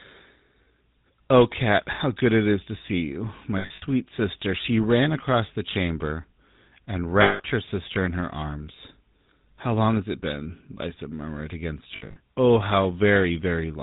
Oh, cat, how good it is to see you. My sweet sister, she ran across the chamber and wrapped her sister in her arms. How long has it been? Lysa murmured against her. Oh, how very, very